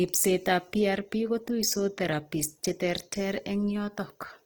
Ripsetab prp kotuitos therapies cheterter eng' yotok